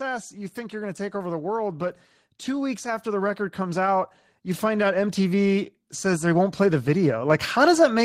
success, you think you're going to take over the world, but two weeks after the record comes out, you find out MTV says they won't play the video. Like, how does that make any